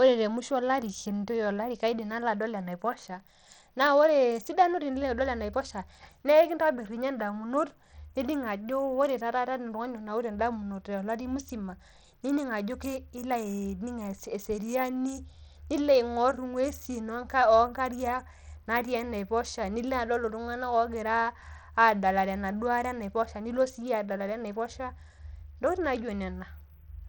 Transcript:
ore te mushuo olari kintoy olari kaidim nalo adol enaiposha naa ore esidano tenilo adol enaiposha nee ekintobir ninye ndamunot nininng ajo ore taa taata anaa oltungani onaurate indamunot tolari musima nining ajo ee ilo aning eseriani ,nilo aingor ingwesin oonkariak natii enaiposha ,nilo adol iltunganak ogira aadalare enaduoo are enaiposha nilo siiyie adalare enaiposha ntokitin naijo nena.